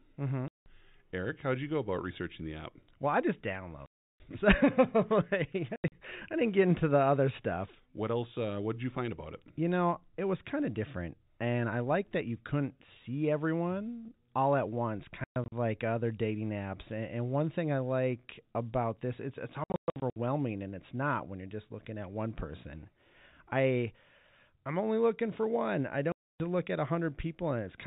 Mm-hmm. Eric, how'd you go about researching the app? Well, I just downloaded so like, I, didn't get into the other stuff. What else? Uh, what did you find about it? You know, it was kind of different, and I like that you couldn't see everyone all at once, kind of like other dating apps. And, and, one thing I like about this, it's it's almost overwhelming, and it's not when you're just looking at one person. I I'm only looking for one. I don't to look at a hundred people, and it's